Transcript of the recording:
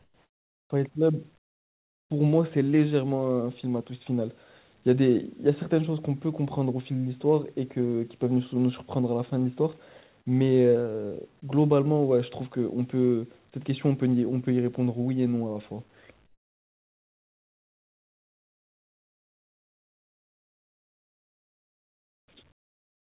Fight Club, Pour moi, c'est légèrement un film à twist final. Il y a des, il y a certaines choses qu'on peut comprendre au fil de l'histoire et que, qui peuvent nous, sur- nous surprendre à la fin de l'histoire. Mais euh, globalement, ouais, je trouve que on peut, cette question, on peut y, on peut y répondre oui et non à la fois.